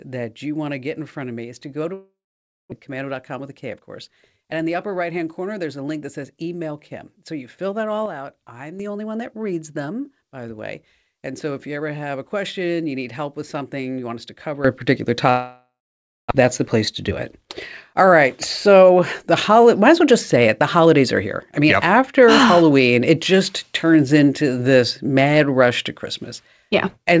that you want to get in front of me is to go to komando.com with a K, of course. And in the upper right hand corner, there's a link that says Email Kim. So you fill that all out. I'm the only one that reads them, by the way. And so if you ever have a question, you need help with something, you want us to cover a particular topic, that's the place to do it. All right. So the holiday, might as well just say it. The holidays are here. I mean, yep. after Halloween, it just turns into this mad rush to Christmas. Yeah. And